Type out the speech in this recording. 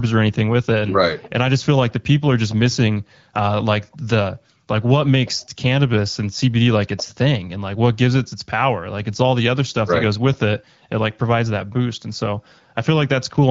or anything with it. And, right. And I just feel like the people are just missing uh, like the like what makes cannabis and CBD like its thing and like what gives it its power. Like it's all the other stuff right. that goes with it. It like provides that boost. And so I feel like that's cool